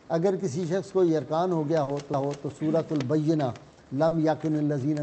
अगर किसी शख्स को यरकान हो गया हो तो हो तो सूरतुलबैना लम याकिन लजीना